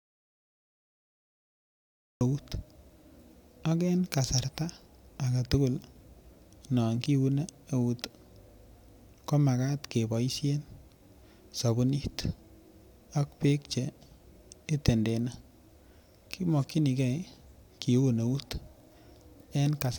eut ak en kasarta agetukul no kiune eut komakat keboishen sobunit ak beek cheitentene, komokinigee kiune eut en